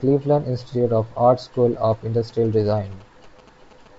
Cleveland Institute of Art's school of industrial design.